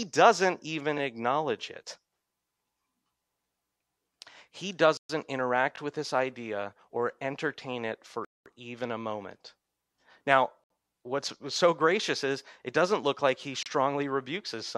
doesn't even acknowledge it. He doesn't interact with this idea or entertain it for even a moment. Now, what's so gracious is it doesn't look like he strongly rebukes his